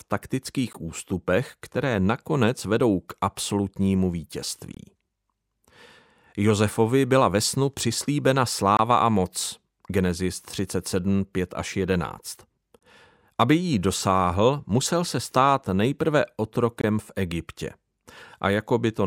taktických ústupech, které nakonec vedou k absolutnímu vítězství. Josefovi byla ve snu přislíbena sláva a moc. Genesis 37, 5 až 11. Aby jí dosáhl, musel se stát nejprve otrokem v Egyptě. A jako by to